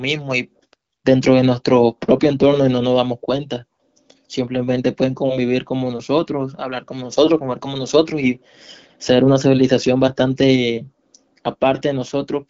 mismos y dentro de nuestro propio entorno y no nos damos cuenta. Simplemente pueden convivir como nosotros, hablar como nosotros, comer como nosotros y ser una civilización bastante aparte de nosotros